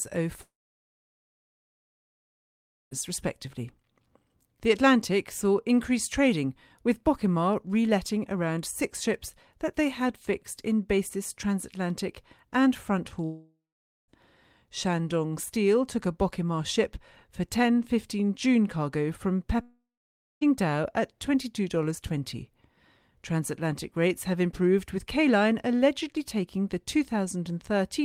respectively. The Atlantic saw increased trading, with Bocimar reletting around six ships that they had fixed in basis transatlantic and front haul Shandong Steel took a Bocimar ship for 10 15 June cargo from Pepel Qingdao at $22.20. Transatlantic rates have improved, with K Line allegedly taking the 2013